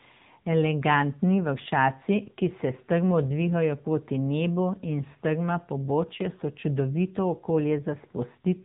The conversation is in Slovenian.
Elegantni vršaci, ki se strmo dvigajo proti nebu, in strma pobočja so čudovito okolje za sprostitev